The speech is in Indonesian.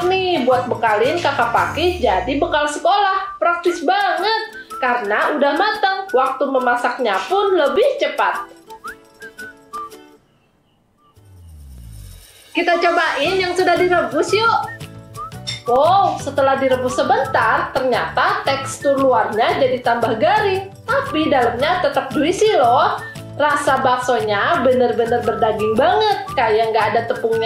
nih buat bekalin kakak paki jadi bekal sekolah, praktis banget karena udah matang waktu memasaknya pun lebih cepat. Kita cobain yang sudah direbus yuk. Wow, setelah direbus sebentar, ternyata tekstur luarnya jadi tambah garing. Tapi dalamnya tetap juicy loh. Rasa baksonya bener-bener berdaging banget, kayak nggak ada tepungnya